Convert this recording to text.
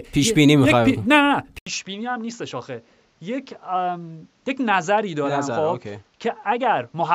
پیش بینی نه نه, پیش هم نیست آخه یک یک نظری دارم نظر. خب که اگر